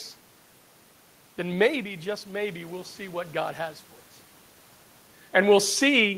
then maybe, just maybe, we'll see what God has for us. And we'll see